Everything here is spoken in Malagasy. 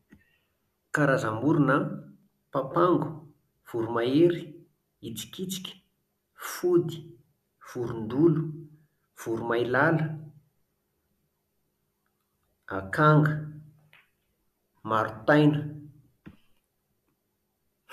Ny karazam-borona an: papango, voromahery, hitsikitsika, fody, vorondolo, voromailala, akanga, marotaina,